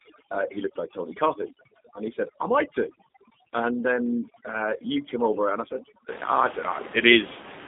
uh, he looked like Tony Cottee, and he said I might do. And then uh, you came over and I said I said oh, it is